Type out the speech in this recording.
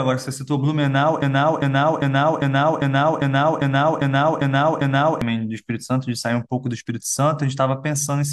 agora, você citou Blumenau, também de Espírito Santo, de sair um pouco do Espírito Santo, a gente estava pensando em se